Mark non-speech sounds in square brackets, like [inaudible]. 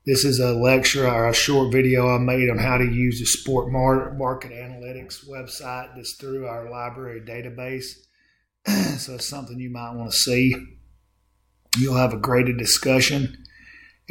This is a lecture or a short video I made on how to use the Sport Market Analytics website that's through our library database. [clears throat] so, it's something you might want to see. You'll have a graded discussion.